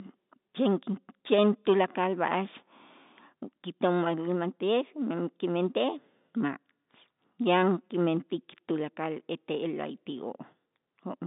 chen chen tulakal b'a'ax kiton kimentej ma', yan kimentik tulakal ete la'ayti'oo'.